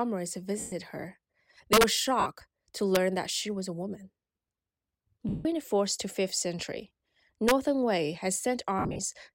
comrades visited her, they were shocked to learn that she was a woman. During the 4th to 5th century, Northern Wei has sent armies